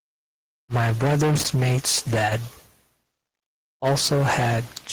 My brother's mate's dad also had